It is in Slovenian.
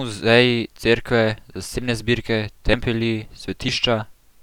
muzeji, cerkve, zasebne zbirke, templji, svetišča ...